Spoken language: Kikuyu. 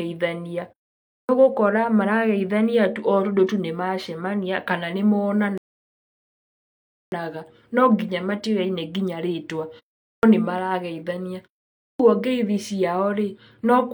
makĩgeithania. ũgũkora marageithania tu o tondũ tu nĩ macemania kana nĩ monanaga, no nginya matiũyaine nginya rĩtwa, nĩ marageithania. Ũguo ngeithi ciao-rĩ, no